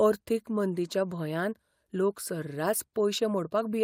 अर्थीक मंदिच्या भंयान लोक सर्रास पयशें मोडपाक